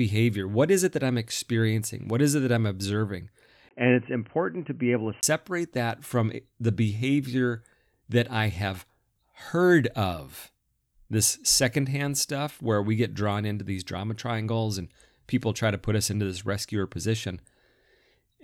behavior. What is it that I'm experiencing? What is it that I'm observing? And it's important to be able to separate that from the behavior that I have heard of. This secondhand stuff where we get drawn into these drama triangles and people try to put us into this rescuer position.